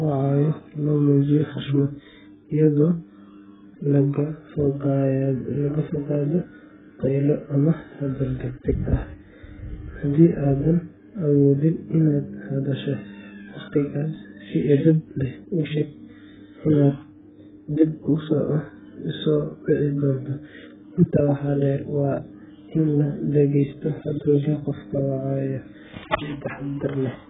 wacaya loo muujiyo xushmad, iyadoo laga fogaado qaylo ama hadal degdeg ah. Haddii aadan awoodin inaad hadasho waqtigaas, si edeb leh u sheeg inaad dib u soo wici doonto. Intaa waxaa dheer, waa in la dhegeysto hadalka qofka wacaya si taxaddar leh,